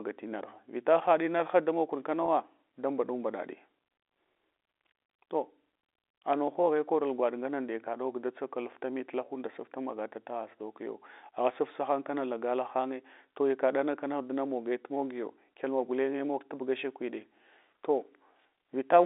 haɗinarha da mog kun kanawa da mɓaɗu mɓaɗaɗi. to anan hoghe korul gwaɗ ngana ndaya kaɗo guda tsakalftami lahunda sufla magata tagha suɗokuo. Har supsa hang kna lagala hanye to yakaɗana kana aghdina moge tu mogingo, kyalma gulenye mog tubga shakwiɗe. to vita